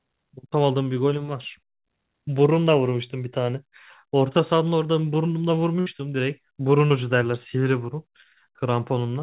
Tam aldığım bir golüm var. Burunla vurmuştum bir tane. Orta sahanın oradan burnumla vurmuştum direkt. Burun ucu derler sivri burun. Kramponumla.